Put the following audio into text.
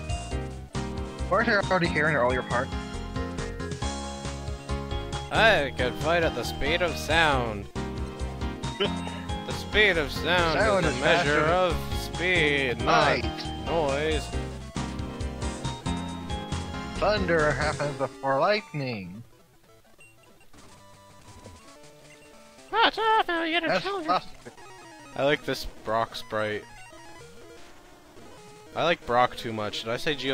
Aren't already here in all your parts? I could fight at the speed of sound. the speed of sound, sound is a measure of speed, Light. not noise. Thunder happens before lightning. That's awful, you got a That's I like this Brock sprite. I like Brock too much. Did I say